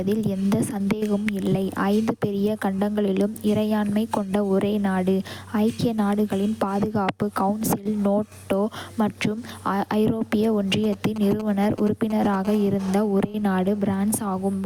என்பதில் எந்த சந்தேகமும் இல்லை. ஐந்து பெரிய கண்டங்களிலும் இறையாண்மை கொண்ட ஒரே நாடு, ஐக்கிய நாடுகளின் பாதுகாப்பு கவுன்சில், நேட்டோ மற்றும் ஐரோப்பிய ஒன்றியத்தின் நிறுவனர்-உறுப்பினராக இருந்த ஒரே நாடு பிரான்ஸ் ஆகும்.